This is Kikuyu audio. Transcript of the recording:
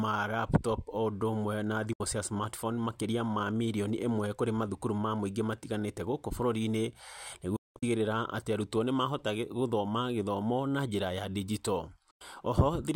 ma laptop o ũndũmwe na thimũ cia smartphone makĩria ma mirioni ĩmwe kũrĩ mathukuru ma mũingĩ matiganĩte gũkũ bũrũrinĩ, nĩguo gũtigĩrĩra atĩ arutwo nĩmahota gũthoma gĩthomo na njĩra ya ndigito. Oho